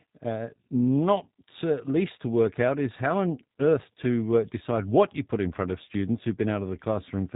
Uh, not uh, least to work out is how on earth to uh, decide what you put in front of students who've been out of the classroom for